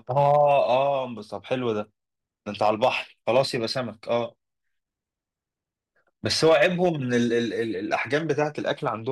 اه اه بس طب حلو ده ده انت على البحر خلاص يبقى سمك اه بس هو عيبهم من ال ال ال الاحجام بتاعه الاكل عندهم